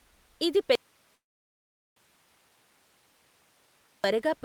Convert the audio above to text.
ఇది త్వరగా